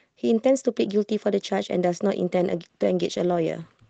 he intends to plead guilty for the charge and does not intend A to engage A lawyer